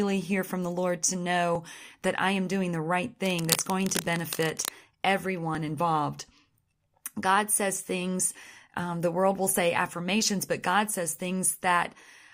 hear from the Lord to know that I am doing the right thing that's going to benefit everyone involved. God says things, um, the world will say affirmations, but God says things that